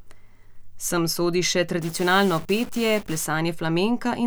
Sem sodi še tradicionalno petje, plesanje flamenka